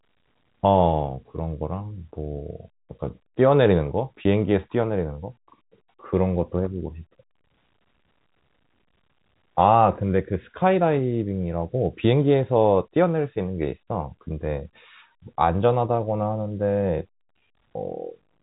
어, 그런 거랑 뭐 약간 뛰어내리는 거? 비행기에서 뛰어내리는 거? 그런 것도 해보고 싶어. 아, 근데 그 스카이다이빙이라고 비행기에서 뛰어내릴 수 있는 게 있어. 근데 안전하다고는 하는데 어,